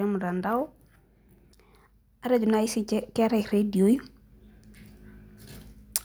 olmutandao, atejo naaji ii ninche keatai iredioi